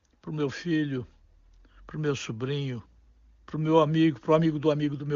para o meu filho, para o meu sobrinho, para o meu amigo, para o amigo do amigo do meu